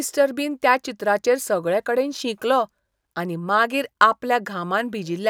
mister Bean त्या चित्राचेर सगळेकडेन शिंकलो आनी मागीर आपल्या घामान भिजिल्ल्या